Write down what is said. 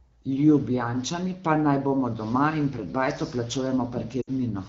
Ljubljančani pa naj bomo doma in pred bajto plačujemo parkirnino.